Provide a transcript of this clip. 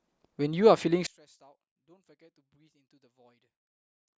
when you are feeling stressed out don't forget to breathe into the void